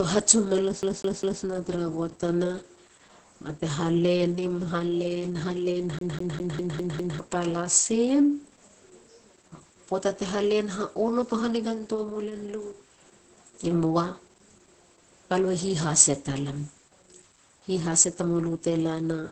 tohatsu maloto tra gotana ba te ha lenim. halen. halen. hakapa lasim. poata te halen ha onoto hakapantoa ne mulen lu. e moa ga lo hihase len talam. hihase tamulu talana.